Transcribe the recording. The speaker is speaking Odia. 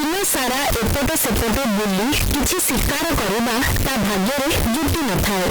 ଦିନସାରା ଏପଟ ସେପଟ ବୁଲି, କିଛି ଶିକାର କରିବା, ତା’ ଭାଗ୍ୟରେ ଜୁଟି ନ ଥାଏ ।